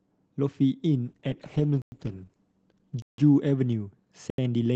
Lofi Inn at Hamilton Joo Avenue Sandy